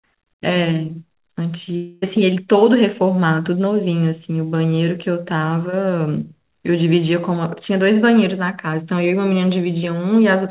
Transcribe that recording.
É, antigo. assim, ele todo reformado, tudo novinho, assim. O banheiro que eu tava, eu dividia com uma... Tinha dois banheiros na casa. Então eu e uma menina dividiam um e as